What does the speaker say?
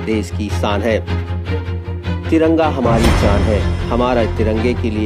देश की शान है तिरंगा हमारी जान है हमारा तिरंगे के लिए